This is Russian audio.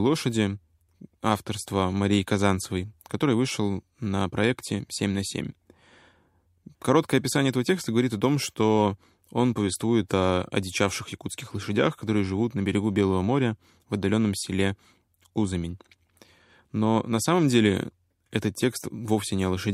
лошади» авторства Марии Казанцевой, который вышел на проекте «7 на 7». Короткое описание этого текста говорит о том, что он повествует о одичавших якутских лошадях, которые живут на берегу Белого моря в отдаленном селе Узамень. Но на самом деле этот текст вовсе не о